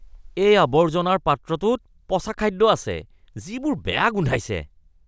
এই আৱৰ্জনাৰ পাত্ৰটোত পচা খাদ্য আছে যিবোৰ বেয়া গোন্ধাইছে।